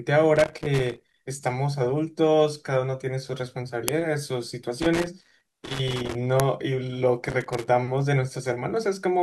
ahora que estamos adultos, cada uno tiene sus responsabilidades, sus situaciones, y no, y lo que recordamos de nuestros hermanos es como